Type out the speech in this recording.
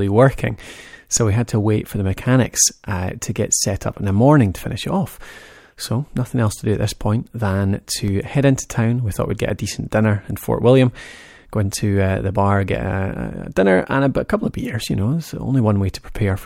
working. So we had to wait for the mechanics uh, to get set up in the morning to finish it off. So nothing else to do at this point than to head into town. We thought we'd get a decent dinner in Fort William. Go into uh, the bar, get a, a dinner and a, a couple of beers. You know, it's the only one way to prepare for